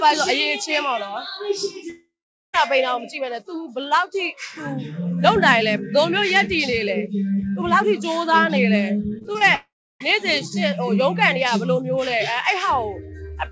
ပိုင်းဆိုအရေးချင်းမော်တော့သူတာပိန်အောင်မကြည့်ပဲနဲ့ तू ဘလောက်ထိ तू လုံနိုင်လဲဘုံမျိုးရက်တည်နေလဲ तू ဘလောက်ထိစူးစမ်းနေလဲသူ့ရဲနေ့စဉ်ရှင်းဟိုရုံးကန်တွေကဘယ်လိုမျိုးလဲအဲအဲ့ဟာကို